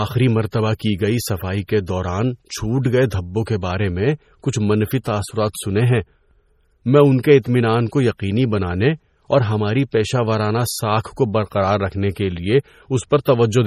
آخری مرتبہ کی گئی صفائی کے دوران چھوٹ گئے دھبوں کے بارے میں کچھ منفی تاثرات سنے ہیں۔ میں ان کے اطمینان کو یقینی بنانے اور ہماری پیشہ ورانہ ساکھ کو برقرار رکھنے کے لیے اس پر توجہ